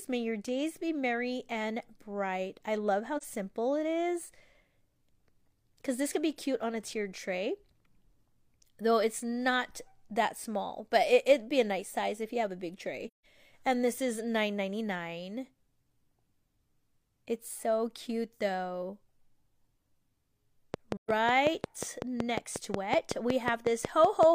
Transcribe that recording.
May your days be merry and bright. I love how simple it is because this could be cute on a tiered tray, though it's not that small, but it, it'd be a nice size if you have a big tray. And this is nine ninety nine. It's so cute though. Right next to it, we have this ho ho